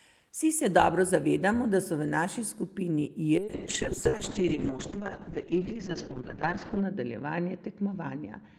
Vsi se dobro zavedamo, da so v naši skupini J še vsa štiri moštva v igri za spomladansko nadaljevanje tekmovanja.